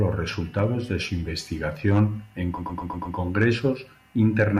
los resultados de su investigación en congresos